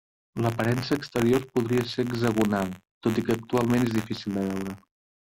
L'aparença exterior podria ser hexagonal, tot i que actualment és difícil de veure.